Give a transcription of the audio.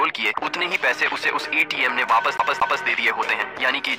किए उतने ही पैसे उसे उस एटीएम ने वापस दे दिए होते हैं यानी कि